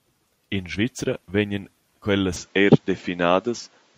In Svizra vegnan quellas eir definadas